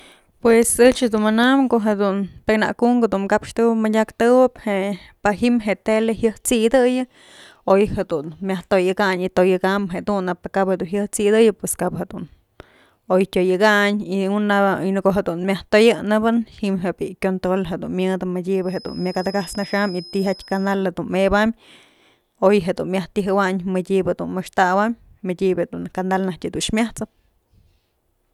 Pues ëch dun manam ko'o jedun pikanak unkë jedun kaxtëwëp mëdyaktëwëp je'e, paji'im je'e tele jyat'sidëyë oy jedun mayj toyëkayn y toyëkam jedun y pë kap jedun jyat'sidëyë pues kap jedun oy tyoyëkayn y una në ko'o jedun myaj toyëjnëbë ji'im je'e bi'i kyontrol jedun myëdë madyëbë dun myak jadakat'snaxaym y tyjatyë canal dun mëbaym oy jedun myaj tijawayn mëdyëbë dun maxtawaymbyë mëdyëbë dun canal nak dun myajt'sëp.